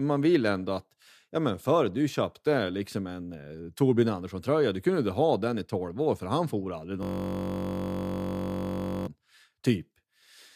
Men man vill ändå att, ja men förr du köpte liksom en eh, Torbjörn Andersson-tröja, du kunde inte ha den i 12 år för han for aldrig han. Typ.